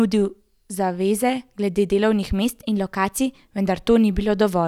ponudil zaveze glede delovnih mest in lokacij, vendar to ni bilo dovolj.